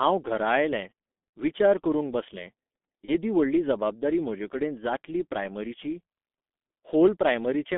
हांव घरा आयलें, विचार करूंक बसलें, येदी व्हडली जबाबदारी म्हजेकडेन जातली प्रायमरीची? होल प्रायमरीचें